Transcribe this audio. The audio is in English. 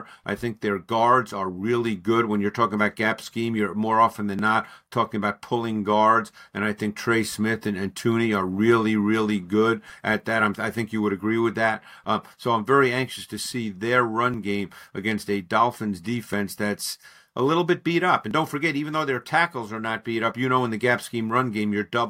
I think their guards are really good. When you're talking about gap scheme, you're more often than not talking about pulling guards. And I think Trey Smith and, and Thuney are really, really good at that. I'm, i think you would agree with that. Um, so I'm very anxious to see their run game against a Dolphins defense that's – a little bit beat up. And don't forget, even though their tackles are not beat up, you know, in the gap scheme run game, you're doubling